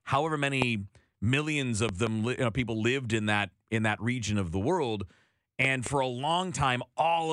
however many millions of them you know, people lived in that in that region of the world. And for a long time, all